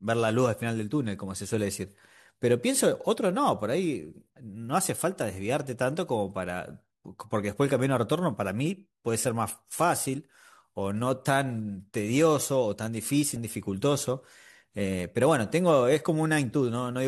ver la luz al final del túnel, como se suele decir. Pero pienso, otro no, por ahí no hace falta desviarte tanto como para, porque después el camino de retorno para mí puede ser más fácil o no tan tedioso o tan difícil, tan dificultoso. Eh, pero bueno, tengo, es como una inquietud, ¿no? No digo